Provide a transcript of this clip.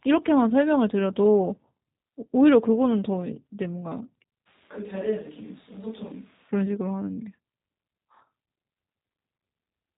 이렇게만 설명을 드려도 오히려 그거는 더 이제 뭔가 그게 잘 되는 느낌이었어요. 소통이. 그런 식으로 하는 게.